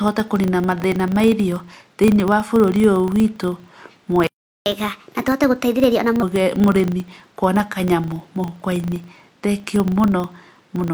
tũhote kũnina mathĩna ma irio thĩinĩ wa bũrũri ũyũ witũ mwega, na tũhote gũteithĩrĩria o na mũrĩmi kũona kanyamũ mũhuko-inĩ. Thengiũ mũno, mũno